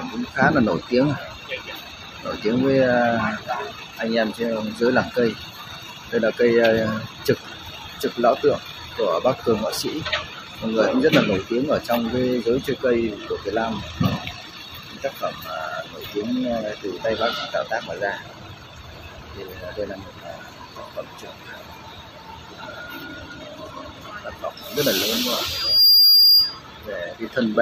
cũng khá là nổi tiếng à. nổi tiếng với à, anh em trên dưới làng cây đây là cây trực trực lão tượng của bác cường họa sĩ một người cũng rất là nổi tiếng ở trong cái giới chơi cây của việt nam tác phẩm nổi tiếng từ tay bác tạo tác mà ra thì đây là một tác phẩm trường tác phẩm rất là lớn rồi về cái thân